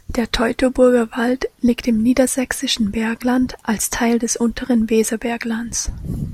Der Teutoburger Wald liegt im Niedersächsischen Bergland als Teil des Unteren Weserberglands.